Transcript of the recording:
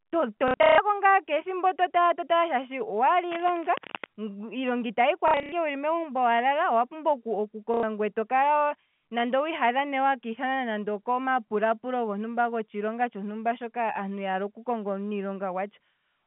to talako ngaa keethimbo to tala to tala shaashi owala iilonga, iilonga itayiku adha ike megumbo wa lala, owa pumbwa oku konga ngwee tokala wo nande owii hadha ne wa kiithanwa nande oko mapulaapulo gotshilonga tshontumba shoka aantu yaala oku konga omuniilonga gwatsho,